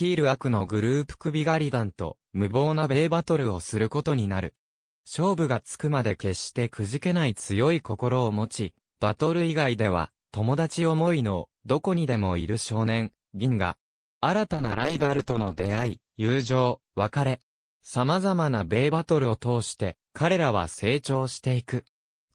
いる悪のグループ首狩り団と無謀な米バトルをすることになる。勝負がつくまで決してくじけない強い心を持ち、バトル以外では友達思いのどこにでもいる少年、銀が、新たなライバルとの出会い、友情、別れ、様々な米バトルを通して彼らは成長していく。